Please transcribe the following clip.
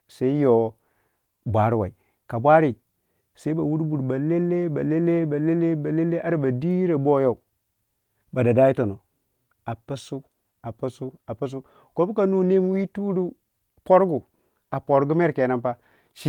sai yo bwaruwai ka bwari sai ba wur buri balelel balele balele balele a raba diro boyou bada daiyii tono a pisu a pisu, a pusu kopu ka nu nemwii tutu porgu, a porgu mer kenenpa